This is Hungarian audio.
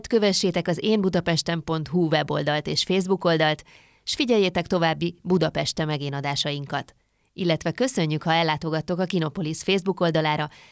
kövessétek az énbudapesten.hu weboldalt és Facebook oldalt, s figyeljétek további Budapeste megénadásainkat. Illetve köszönjük, ha ellátogattok a Kinopolis Facebook oldalára,